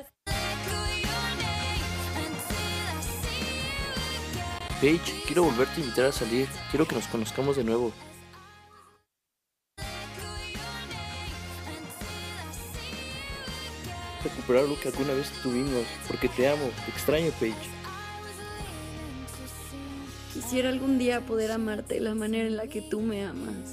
Paige, quiero volverte a invitar a salir. Quiero que nos conozcamos de nuevo. Recuperar lo que alguna vez tuvimos, porque te amo, te extraño, Paige. Quisiera algún día poder amarte de la manera en la que tú me amas.